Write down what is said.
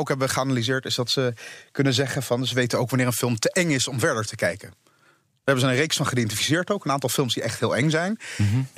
ook hebben geanalyseerd... is dat ze kunnen zeggen van... ze weten ook wanneer een film te eng is om verder te kijken. Daar hebben ze een reeks van geïdentificeerd ook. Een aantal films die echt heel eng zijn. Mhm.